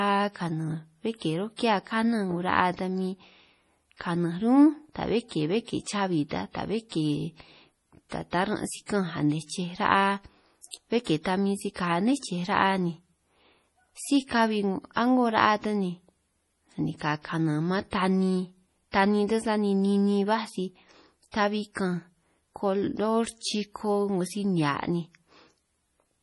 ra'a kanan, bé ke ro' ki'hia kanan 'ngo ra'a ta min kananj ñún ta ba ke be ke chabi ta ta be ke, ta taran' si ka'anj anej chej ra'a bé ke ta min si ka ané chej ra'a ni, sí kabi 'ngo a'ngo ra'a ta ni nanika kanan man tanin tanin ta sani ninin baj ta'bi ka'anj kolor chiko 'ngo si nihia' ni